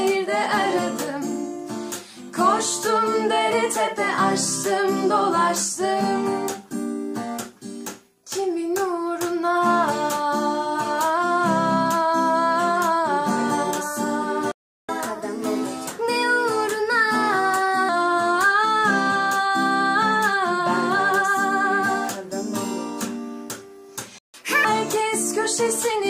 aradım Koştum dere tepe açtım dolaştım köşesini